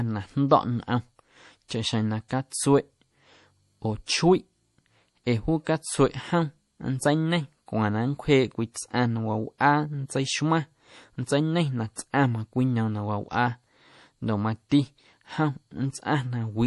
jndo̱ꞌ nꞌom chaꞌxjeⁿ na catsueꞌ oo chuiꞌ ee juu catsueꞌ jom nntseiñe cwaaⁿ na nncwjeeꞌ cwii tsꞌaⁿ na wawꞌaa nntseixmaⁿ, nntseineiⁿ na tsꞌaⁿ macweꞌñoom na wawꞌaa ndoꞌ mati jom nntsꞌaⁿ na wiꞌ